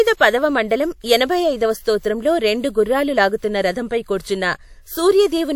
పదవ మండలం, ఎనభై ఐదవ స్తోత్రంలో రెండు గుర్రాలు లాగుతున్న రథంపై కూర్చున్న సూర్య దేవుని